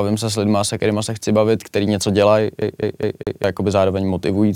bavím se s lidmi, se kterými se chci bavit, který něco dělají, jakoby zároveň motivující